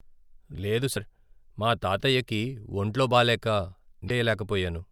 లేదు సార్, మా తాతయ్యకి వొంట్లో బాలేక చేయలేకపోయాను.